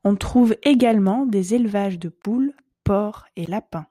On trouve également des élevages de poules, porcs et lapins.